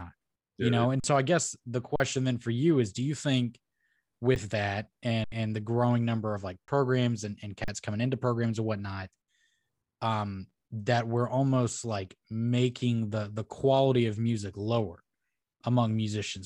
time yeah. you know and so i guess the question then for you is do you think with that and and the growing number of like programs and, and cats coming into programs and whatnot um that we're almost like making the the quality of music lower among musicians